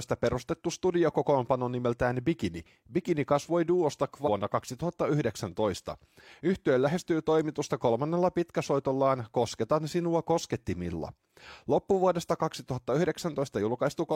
perustettu studiokokoonpano nimeltään Bikini. Bikini kasvoi duosta vuonna 2019. Yhtye lähestyy toimitusta kolmannella pitkäsoitollaan Kosketan sinua koskettimilla. Loppuvuodesta 2019 julkaistu